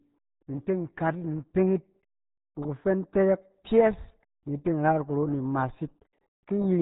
ni in teng nkat yit, ni in teng yit, kufen tarak piyes ni teng in ra yit kuro ni in mas yit. Ki in yiring